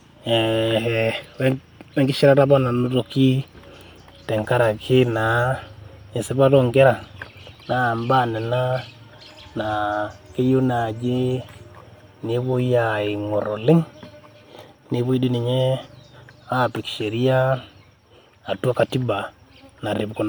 ee wenkishirata apa nanotoki tenkaraki naa esipata onkera naa mbaa nena naa keyieu naji nepuoi aingor oleng, nepuoi dii ninye apik sheriaa atua katiba narip kuna